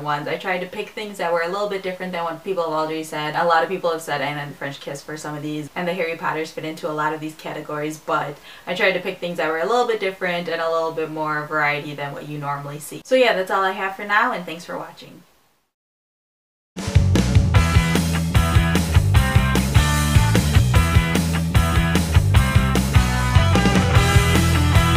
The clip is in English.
ones. I tried to pick things that were a little bit different than what people have already said. A lot of people have said Anna and French Kiss for some of these, and the Harry Potters fit into a lot of these categories categories, but I tried to pick things that were a little bit different and a little bit more variety than what you normally see. So yeah, that's all I have for now, and thanks for watching.